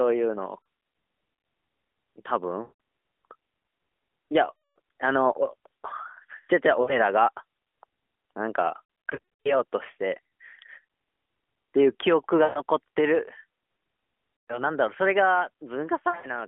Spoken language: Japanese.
ういうの、多分。いや、あの、お、じゃじゃ俺らが、なんか、くっつけようとして、っていう記憶が残ってるなんだろう、それが文化祭なの